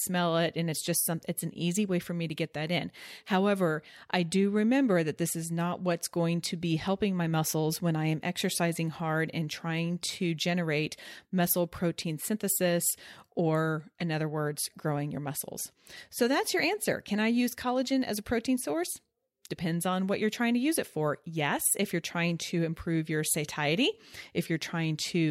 smell it, and it's just some, it's an easy way for me to get that in. However, I do remember that this is not what's going to be helping my muscles when I am exercising hard and trying to generate muscle protein synthesis, or in other words, growing your muscles. So that's your answer. Can I use collagen as a protein source? depends on what you're trying to use it for. Yes, if you're trying to improve your satiety, if you're trying to